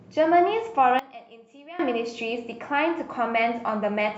Germany's foreign and interior ministries declined to comment on the